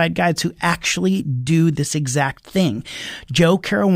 guides who actually do this exact thing. Joe Caruana